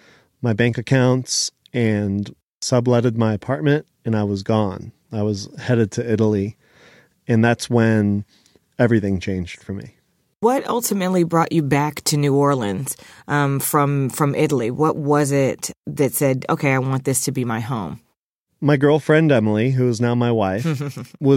my bank accounts and subletted my apartment, and I was gone. I was headed to Italy. And that's when everything changed for me. What ultimately brought you back to New Orleans um, from from Italy? What was it that said, "Okay, I want this to be my home"? My girlfriend Emily, who is now my wife, was